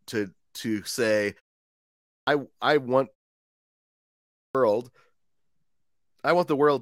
to to say, I, I want world." I want the world